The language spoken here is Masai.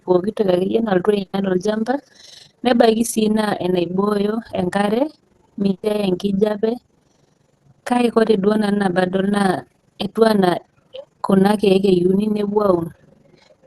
pokitoki akeyie naltu ainyial olchamba nebaiki sii naa enaibooyo enkare mincho eya enkijape kake ore duo nabadol naa etiu anaa kuna keek eyiuni nepuo aun